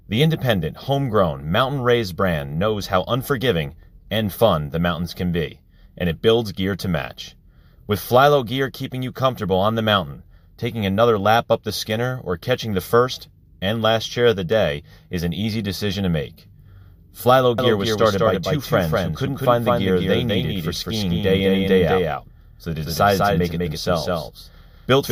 the independent, homegrown, mountain raised brand knows how unforgiving and fun the mountains can be, and it builds gear to match. With Flylo gear keeping you comfortable on the mountain, taking another lap up the Skinner or catching the first and last chair of the day is an easy decision to make. Flylo gear was started by two friends who couldn't find the gear they needed for skiing day in and day out, so they decided to make it themselves. Built